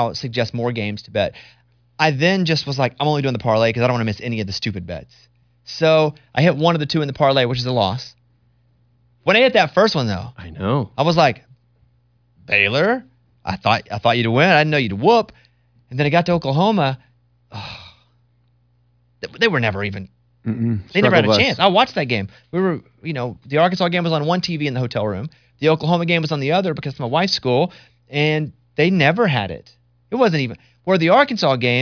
suggest more games to bet. I then just was like, I'm only doing the parlay because I don't want to miss any of the stupid bets. So I hit one of the two in the parlay, which is a loss. When I hit that first one, though, I know I was like, Baylor. I thought I thought you'd win. I didn't know you'd whoop. And then I got to Oklahoma. Oh, they were never even they never had a chance. I watched that game. We were, you know, the Arkansas game was on one TV in the hotel room. The Oklahoma game was on the other because my wife's school, and they never had it. It wasn't even where the Arkansas game.